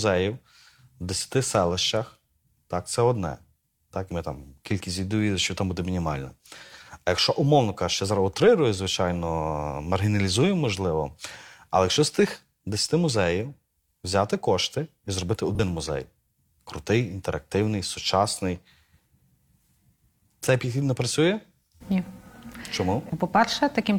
музеїв в 10 селищах, так, це одне. Так, ми там Кількість відвідувачів там буде мінімальна. А якщо, умовно кажучи, зараз утрирую, звичайно, маргіналізую, можливо. Але якщо з тих 10 музеїв взяти кошти і зробити один музей крутий, інтерактивний, сучасний, цей підхід не працює? Ні. Чому? Ну, по-перше, таким